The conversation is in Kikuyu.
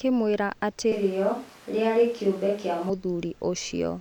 rĩkĩmwĩra atĩ rĩo rĩarĩ kĩũmbe kĩa mũthuri ũcio.